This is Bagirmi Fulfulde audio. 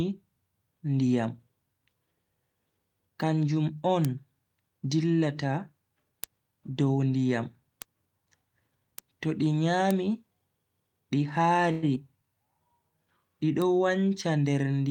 ndiyam, kanjum on dillata dow ndiyam. To di nyami di haari dido wancha nder